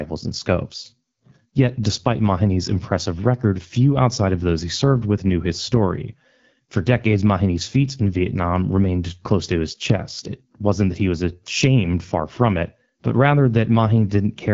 rifles and scopes. Yet, despite Mawhinney's impressive record, few outside of those he served with knew his story. For decades, Mawhinney's feats in Vietnam remained close to his chest. It wasn't that he was ashamed, far from it, but rather that Mawhinney didn't care